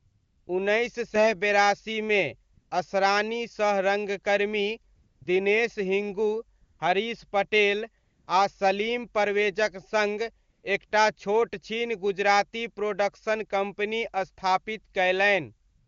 उन्नैस सए बेरासीमे असरानी सह रङ्गकर्मी दिनेश हिङ्गू, हरीश पटेल आ सलीम परवेजक सङ्ग एकटा छोटछिन गुजराती प्रोडक्शन कम्पनी स्थापित कयलनि।